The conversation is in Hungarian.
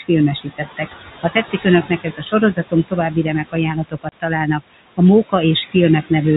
filmesítettek. Ha tetszik önöknek ez a sorozatunk, további remek ajánlatokat találnak a Móka és Filmek nevű